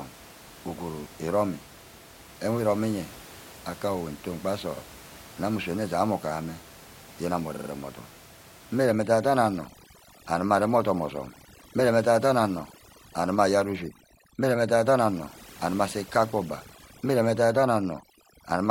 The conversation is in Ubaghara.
uguru eromí. ewe eromi-ye aka owen ton gba nsort nne ame usune je ame ugaha mme yene ame urem odum. mme remí edan-dan onor areme-arem odum osume. mme remi edan-dana onor areme ayard ushid. mme remi edan-dana onor areme ase ka-kuba mme remí edan-dana onor aguma